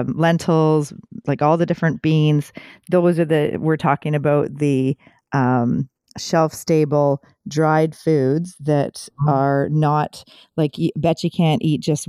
lentils, like all the different beans. Those are the we're talking about the um, shelf stable dried foods that mm. are not like you bet you can't eat just